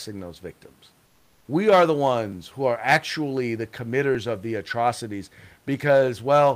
those victims. We are the ones who are actually the committers of the atrocities because, well,